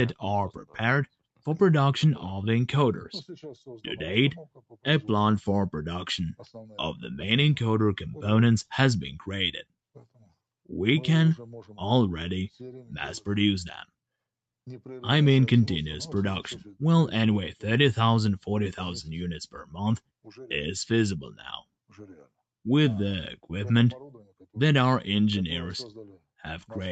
or prepared for production of the encoders. To date, a plan for production of the main encoder components has been created. We can already mass-produce them. I mean continuous production. Well, anyway, 30,000, 40,000 units per month is feasible now. With the equipment that our engineers have